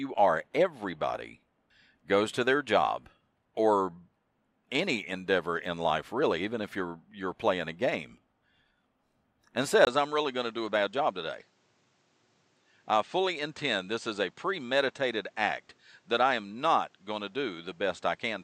you are, everybody goes to their job or any endeavor in life, really, even if you're you're playing a game, and says, "I'm really going to do a bad job today." I fully intend this is a premeditated act that I am not going to do the best I can